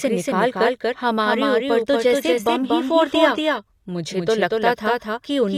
से निकालकर हमारे ऊपर तो जैसे बम ही फोड़ दिया, मुझे तो लगता था कि उनके